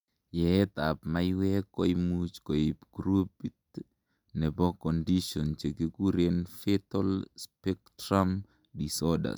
yeet ab maiywek koimuch koib groupit nebo conditions chekikuren fetal spectrum disorders